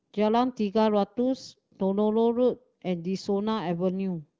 Jalan Tiga Ratus Tronoh Road and De Souza Avenue